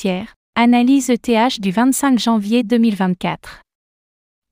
haussière. Analyse ETH du 25 janvier 2024.